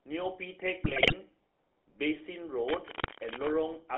Neo Pee Teck Lane Bassein Road and Lorong